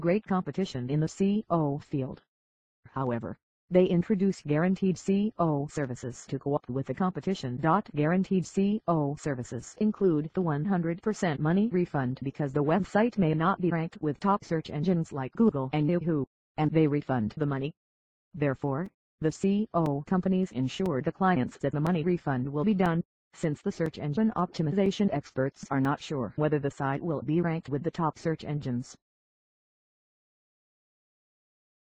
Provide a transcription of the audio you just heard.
great competition in the SEO field. However, they introduce Guaranteed SEO services to co with the competition. Guaranteed SEO services include the 100% money refund because the website may not be ranked with top search engines like Google and Yahoo, and they refund the money. Therefore, the SEO companies ensure the clients that the money refund will be done, since the search engine optimization experts are not sure whether the site will be ranked with the top search engines.